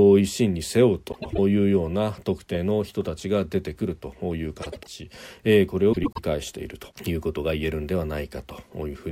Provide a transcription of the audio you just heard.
一身に背負うというような特定の人たちが出てくるという形、えこれを繰り返しているということが言えるんではないかというふう